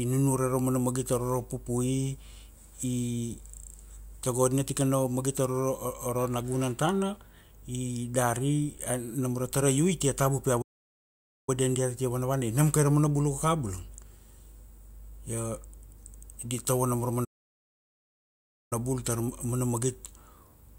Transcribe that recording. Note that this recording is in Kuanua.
i nunure raumana magit aro ra pupui, i, tago na tikana magit aro nagunan tana, i dari, nam ra taraiu i tia tabu pi a vaden diata tia vanavana. Nam kaira mana bulu uka kabulang. Io, di tovo nam ra mana bul tara, am- amana magit